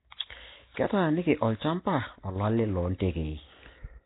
Ketaaniki olchamba olale loo ntekei.